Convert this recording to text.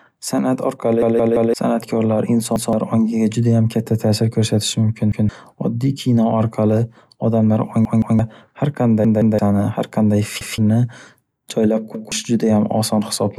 San’at orqali san’atkorlar insonlar ongiga judayam katta ta’sir ko’rsatishi mumkin. Oddiy kino orqali odamlar ongiga har qanday narsani, har qanday fikrni joylab qo’yish judayam oson